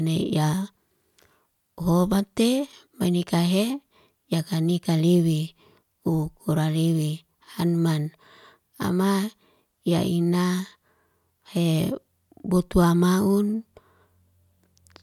yaa, hobatee manikahe, ya kanika liwii u kura liwi hanman. Ama yaa inaa hye, botuwaa maun,